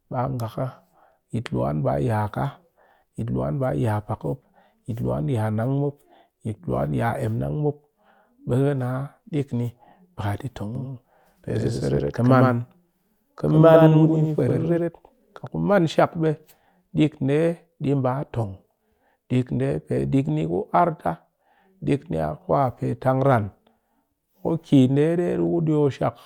ɓe a nga ka yitluwan mba ya ka, yitluwan mba ya pak mop, yitluwan ya nang mop, yitluwan ya emnang mop, ɓe ɗi ka nna ɗik ni ba ɗi tong muw. Pe sise ret ka maan, ka man ngu ni pwet riret kat ku manshak ɓe ɗik ndee ɗi mba tong ɗik ndee ni pe ɗik ku ar ta, ɗik ni a kuwa pee tang ran, ku ki nɗee ɗe ɗi ku ɗiyo shak,